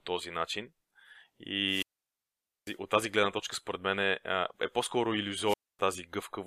този начин. И от тази гледна точка, според мен, е, е по-скоро иллюзорна тази гъвкавост